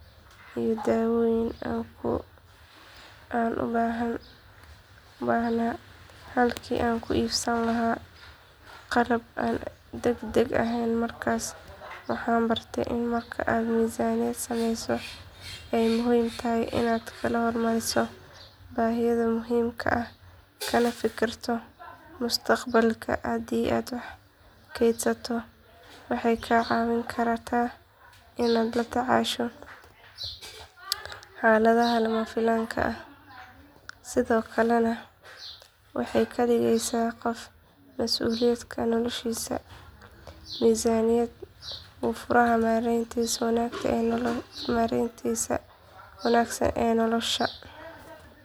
iyo dawooyinkii aan u baahnaa halkii aan ka iibsan lahaa qalab aan degdeg ahayn markaas waxaan bartay in marka aad miisaaniyad sameyso ay muhiim tahay inaad kala hormariso baahiyaha muhiimka ah kana fikirto mustaqbalka haddii aad wax kaydsato waxay kaa caawin kartaa inaad la tacaasho xaaladaha lama filaanka ah sidoo kalena waxay kaa dhigeysaa qof mas’uul ka ah noloshiisa miisaaniyaddu waa furaha maaraynta wanaagsan ee nolosha.